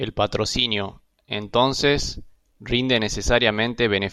El patrocinio, entonces, rinde necesariamente